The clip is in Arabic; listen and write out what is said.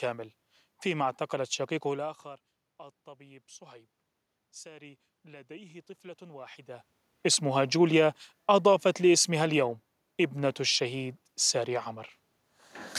كامل فيما اعتقلت شقيقه الآخر الطبيب صهيب ساري لديه طفلة واحدة اسمها جوليا أضافت لاسمها اليوم ابنة الشهيد ساري عمر